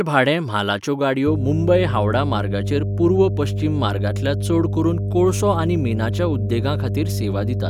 म्हालभाडें म्हालाच्यो गाडयो मुंबय हावड़ा मार्गाचेर पूर्व पश्चिम मार्गांतल्या चड करून कोळसो आनी मिनाच्या उद्देगांखातीर सेवा दितात.